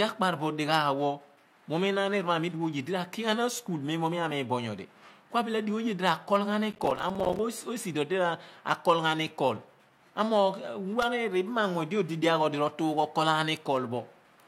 akpar bo dighaagh, mu mun ahnor pho ami id ipho oye di ra ki ghan askul mem opo pho mi amiin bo nyodi odi abile adighi oye di rakul ghan ikol, amoogh esi di odi rakol ghan ikol amoogh esi di odi rakol ghan ikọl amoogh ibam anmuny di odi dighaagh odi ro fungha okol ani ikol pho.